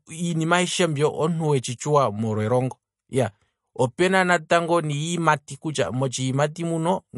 iinima ayishe mbyo omuntu wetshi tshuwa molwa elongo, opuna natango niiyimati, puna kutya otshi yimati shika